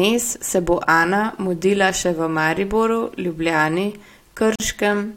Vmes se bo Ana mudila še v Mariboru, Ljubljani, Krškem,